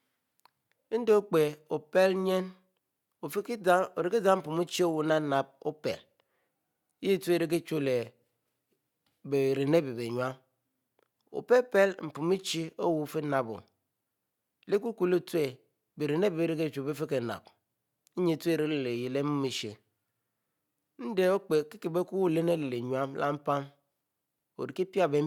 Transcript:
endich opeh opele yinue ofieh zam, oriki zam opon ichie wuie ona onape npe piel yehute irikieh ute ichu leh berem abieh yune, opele-pele npon ichie, awufinabieh leh ichi leute, biremm abieh-bie ute biefikieh yle amuish, k'o lemu mpan orikieh pie bie